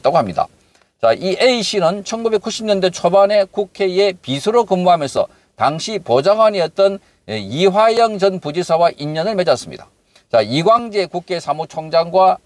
합니다. 자, 이 A씨는 1990년대 초반에 국회의 비서로 근무하면서 당시 보좌관이었던 이화영 전 부지사와 인연을 맺었습니다. 자, 이광재 국회 사무총장과